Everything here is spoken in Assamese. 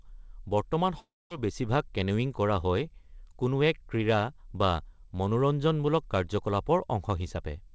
বৰ্তমান বেছিভাগ কেনোয়িং কৰা হয় কোনো এক ক্ৰীড়া বা মনোৰঞ্জনমূলক কাৰ্যকলাপৰ অংশ হিচাপে